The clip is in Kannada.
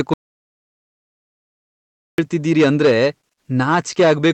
ಮಾಡ್ಬೇಕೂಂತ ಕೇಳ್ತಿದ್ದೀರಿ ಅಂದ್ರೆ ನಾಚ್ಕೆ ಆಗ್ಬೇಕು